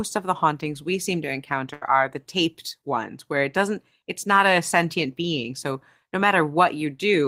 of the hauntings we seem to encounter are the taped ones where it doesn't, it's not a sentient being. So no matter what you do,